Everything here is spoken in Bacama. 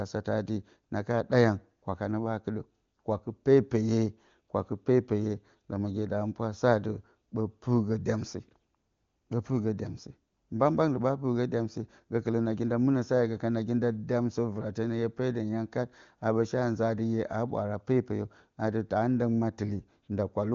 ka satǝ atɨ, na ka ɗayang, kwaka nǝ ɓa kɨɗǝ. Kwakɨ pepeye, kwakɨ pepeye. lǝmǝgye da hǝmɨnpwa a sa atɨ, ɓǝ pɨrgǝ dyamse. Bǝ pɨrgǝ dyemse. Mbak-mbak ndi ɓa pɨrgǝ dyemse. gǝkɨlǝ nagi nda mɨnǝ sa hye gǝ kan, nagi nda dyamsǝ vɨratǝ nǝ hye pedǝn kat a ɓǝ shea nza a dɨ aa hye ɓwaara pepeyo, a dɨ taa ndǝng ma tɨli nda kwalu